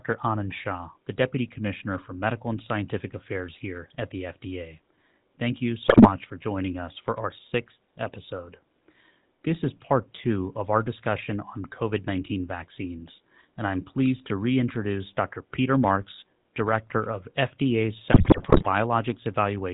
Dr. Anand Shah, the Deputy Commissioner for Medical and Scientific Affairs here at the FDA. Thank you so much for joining us for our sixth episode. This is part two of our discussion on COVID 19 vaccines, and I'm pleased to reintroduce Dr. Peter Marks, Director of FDA's Center for Biologics Evaluation